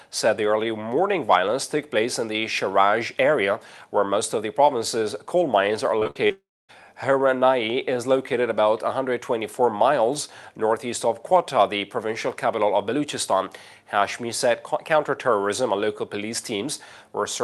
said the early morning violence took place in the Sharag area, where most of the province's coal mines are located. Harnai is located about 124 miles northeast of Quetta, the provincial capital of Baluchistan. Hashmi said counterterrorism and local police teams were